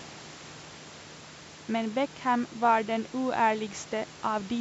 Men Beckham var den uærligste av de